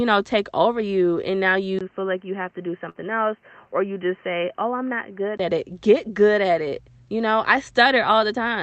know take over you and now you feel like you have to do something else or you just say oh i'm not good at it get good at it you know, I stutter all the time.